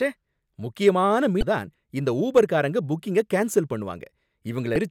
ச்சே! முக்கியமான தான் இந்த ஊபர் காரங்க புக்கிங்க கேன்ஸல் பண்ணுவாங்க, இவங்கள